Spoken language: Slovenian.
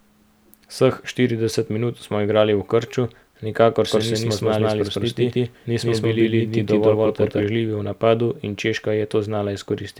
Vseh štirideset minut smo igrali v krču, nikakor se nismo znali sprostiti, nismo bili niti dovolj potrpežljivi v napadu in Češka je to znala izkoristiti.